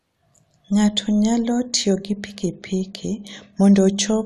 Ng'ato nyalo tiyo gi pikipiki mondo